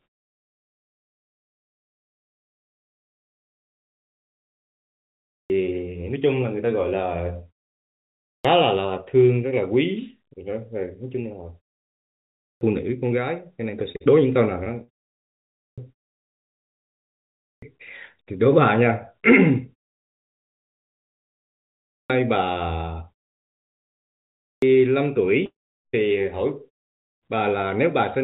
Ừ. nói chung là người ta gọi là khá là là thương rất là quý Rồi đó, rồi nói chung là phụ nữ con gái cho nên tôi sẽ đố những câu nào đó thì đố bà nha nay bà 25 tuổi thì hỏi bà là nếu bà